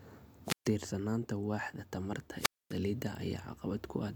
tiirsanaanta waaxda tamarta saliidda ayaa caqabad ku ah